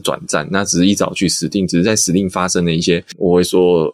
转战，那只是一早去指定，只是在指定发生了一些我会说